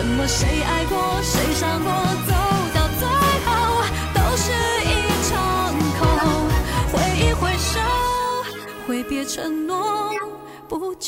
么谁爱过谁伤过，走到最后都是一场空。挥一挥手，挥别承诺，不